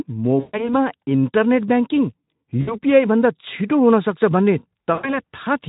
मोबाइलमा internet banking युपिआईभन्दा छिटो हुन सक्छ भन्ने तपाईँलाई थाहा